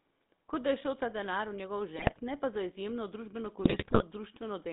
Kot da je šel ta denar v njegov žep, ne pa za izjemno družbenokoristno društveno